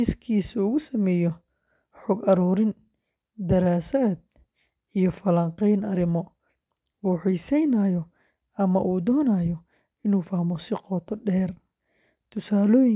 iskiis ugu sameeyo xog-ururin, daraasad, iyo falanqeyn arrimo uu xiiseynayo ama uu doonayo inuu fahmo si qoto dheer. Tusaalooyinka